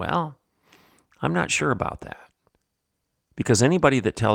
Well, I'm not sure about that. Because anybody that tells